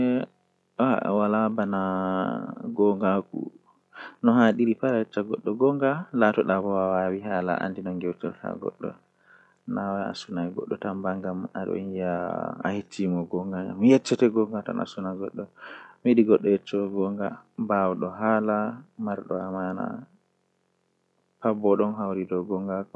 jweedidi be reeta kala nde weeti fuu tomi fini mi hasitan njamdi sappo tomi hasiti njamdi sappo mi taska mi dilla kuugal njamdi sappo e go'o eh milora mi nyama nyamdu nange njamdi didi eh nden mi umma njamdi joye haa